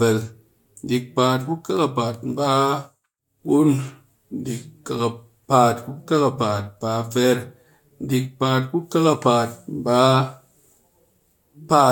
vel dick paat ku kaapaat kun dick paat ku kaapaat baa fire dick paat ku kaapaat baa paat